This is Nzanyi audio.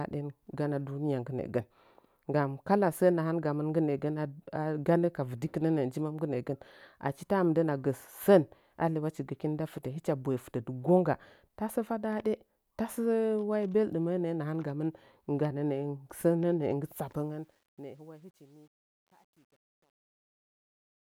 daɗi ganə aduniya nggi nə’ə gə nggan kala səə nahangautin nggi nə’əgən, adun gənə ka avidikinə nə’ə nggi njimən nggi nə’əgən achi ta mɨndən na gə sən alyawa chigəkin nda fɨtə hɨcha boye fɨtə dɨ gongga tabə fa daaɗe tasə wai belduməə nə’ə nahan ganin ningyanə sənə nə’ə nggi tsapəngən wai hɨchini ka atiga “hɨcha moni – hɨcha nza